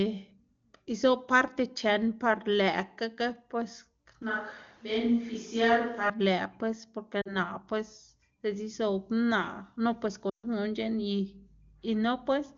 izob parte c̲h̲ën par lëꞌkaga pues nak beneficiado par lëꞌ pues porque naꞌ pues diꞌtse izobná naꞌ no pues gunndná guꞌn c̲h̲eꞌn y y no pues.